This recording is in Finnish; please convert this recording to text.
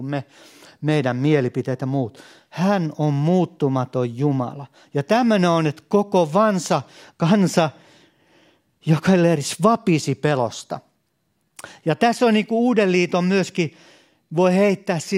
me, meidän mielipiteet ja muut. Hän on muuttumaton Jumala. Ja tämmöinen on, että koko vansa, kansa, joka leiris vapisi pelosta – ja tässä on niin kuin Uuden liiton myöskin, voi heittää